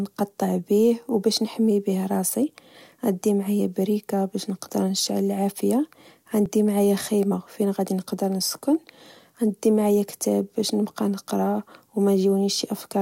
نقطع بيه و باش نحمي بيه راسي، غندي معايا بريكة باش نقدر نشعل العافية، غندي معايا خيمة فين غدي نقدر نسكن ، غندي معايا كتاب باش نبقا نقرا وميجيونيش شي أفكار